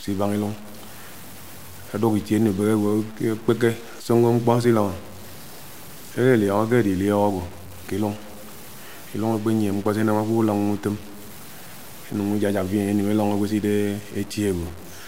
sibangà ilúng. adùk itie nubètè ágwo akékpéké àsìongó mkpo si-ilóngó elà elióngó ké adé iliók ágwó ké ilùng ilùng ekpényie mkpo sènam agwo ùloñgó ùtóm, ùjáják fien enim elóng ágwo sidé eti agwó,